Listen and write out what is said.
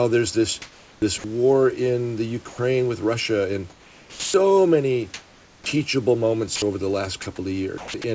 there's this this war in the Ukraine with Russia and so many teachable moments over the last couple of years. And,